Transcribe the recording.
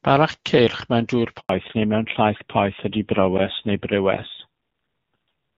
Bara ceirch mewn dŵr poeth neu mewn llaeth poeth ydy brywes neu briwes.